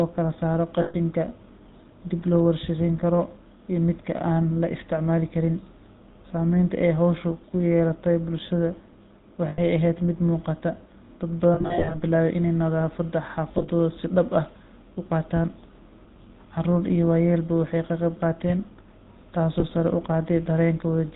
kala saaro qashinka dib loo warshadeyn karo iyo midka aan la isticmaali karin. Saameynta ay hawshu ku yeelatay bulshada waxay ahayd mid muuqata. Dad badan ayaa bilaabay in ay nadaafadda xaafadooda si dhab ah u qaataan. Carruur iyo waayeelba way ka qayb qaateen, taasoo sare u qaaday dareenka wadajirka